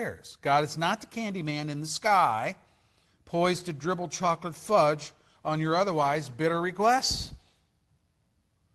prayers. God is not the candy man in the sky poised to dribble chocolate fudge on your otherwise bitter requests.